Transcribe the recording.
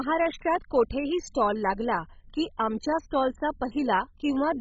महाराष्ट्रात कोठेही स्टॉल लागला की आमच्या स्टॉलचा पहिला किंवा